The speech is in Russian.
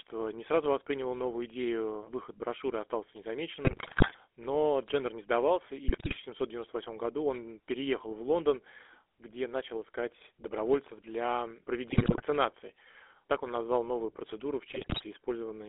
не сразу восприняло новую идею, выход брошюры остался незамеченным, но Дженнер не сдавался, и в 1798 году он переехал в Лондон, где начал искать добровольцев для проведения вакцинации. Так он назвал новую процедуру в честь использованной